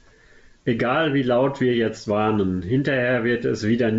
Egal wie laut wir jetzt warnen, hinterher wird es wieder